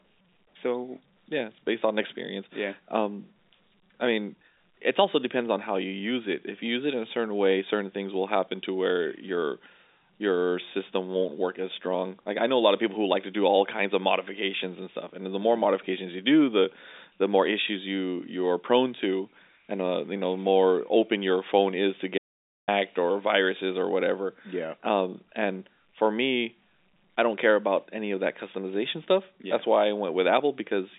So yeah, it's based on experience. Yeah. Um, I mean, it also depends on how you use it. If you use it in a certain way, certain things will happen to where your your system won't work as strong. Like I know a lot of people who like to do all kinds of modifications and stuff, and the more modifications you do, the the more issues you you are prone to, and uh, you know more open your phone is to getting hacked or viruses or whatever. Yeah. Um, and for me, I don't care about any of that customization stuff. Yeah. That's why I went with Apple because